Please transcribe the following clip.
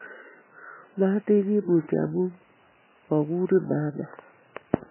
Matinyi Mutyo amu mi koguriin mama